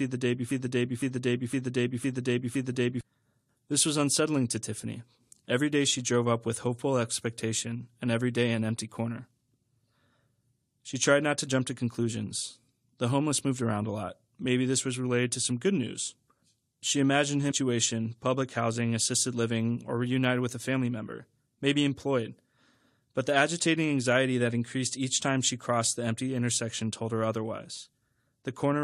This was unsettling to Tiffany. Every day she drove up with hopeful expectation, and every day an empty corner. She tried not to jump to conclusions. The homeless moved around a lot maybe this was related to some good news. She imagined him situation public housing, assisted living, or reunited with a family member, maybe employed. But the agitating anxiety that increased each time she crossed the empty intersection told her otherwise. The corner